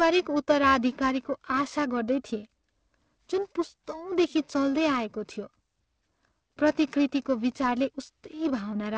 उत्तराधिकारीको आशा गर्दै थिएँ, जुन पुस्तौँदेखि चल्दै आएको थियो। प्रतिकृतिको विचारले उस्तै भावना